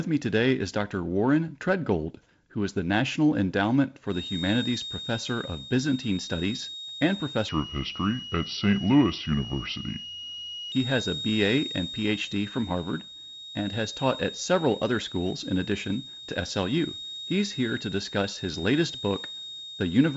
me today is Dr. Warren Treadgold, who is the National Endowment for the Humanities Professor of Byzantine Studies and Professor of History at St. Louis University. He has a BA and PhD from Harvard and has taught at several other schools in addition to SLU. He's here to discuss his latest book, The University We